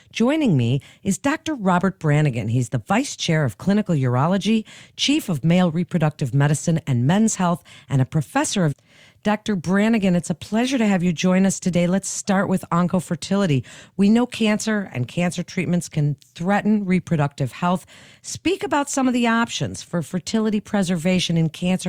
Joining me is Dr. Robert Brannigan. He's the Vice Chair of Clinical Urology, Chief of Male Reproductive Medicine and Men's Health, and a Professor of Dr. Brannigan, it's a pleasure to have you join us today. Let's start with oncofertility. We know cancer and cancer treatments can threaten reproductive health. Speak about some of the options for fertility preservation in cancer